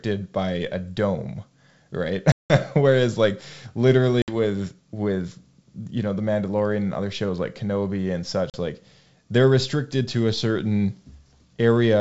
by a dome, right? Whereas like literally with with you know the Mandalorian and other shows like Kenobi and such, like they're restricted to a certain area